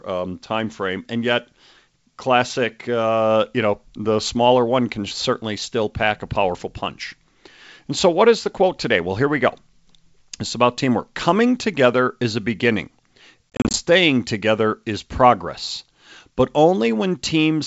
um, time frame, and yet classic. Uh, you know, the smaller one can certainly still pack a powerful punch. And so, what is the quote today? Well, here we go. It's about teamwork. Coming together is a beginning and staying together is progress. But only when teams